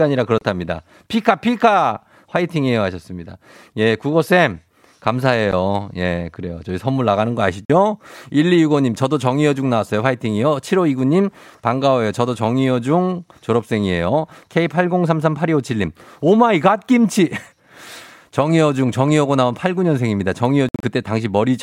시간이라 그렇답니다. 피카 피카 화이팅해요 하셨습니다. 예, 국어쌤 감사해요. 예, 그래요. 저희 선물 나가는 거 아시죠? 1265님, 저도 정의여중 나왔어요. 화이팅이요. 7529님, 반가워요. 저도 정의여중 졸업생이에요. K80338257님, 오마이 갓 김치. 정의여중, 정의여고 나온 8, 9년생입니다. 정의여중 그때 당시 머리